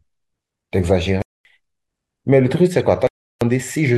d'exagérer. Mais le truc, c'est quoi? Toi, demandé si je